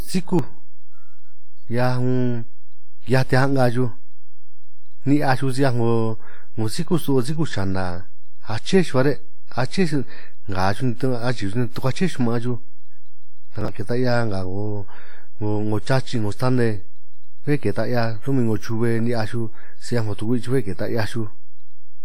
sikúj 'hiaj un 'hiaj tia'nga xuj, ni'hiaj xuj si 'hiaj 'ngo sikúj snoo 'ngo sikú chana, aché xuj baj re' achej xuj nga chuj achi'i ni tukuaché xuj ma'an xuj, ta'nga ke ta 'hia nga 'ngo 'ngo chachij 'ngo stane, bé ke ta 'hia ro'min 'ngo chube ni'hiaj xuj si 'hiaj 'ngo tukwi' xuj bé ke ta 'hiaj xuj.